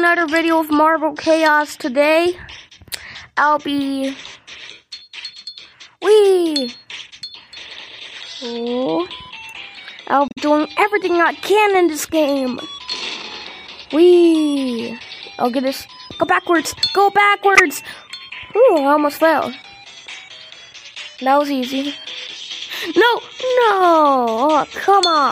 another video of Marble Chaos. Today, I'll be... Wee! Oh. I'll doing everything I can in this game. Wee! I'll get this. Go backwards! Go backwards! Ooh, I almost fell. That was easy. No! No! Oh, come on!